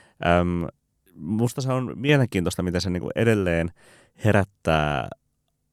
Öm, musta se on mielenkiintoista, miten se niinku edelleen herättää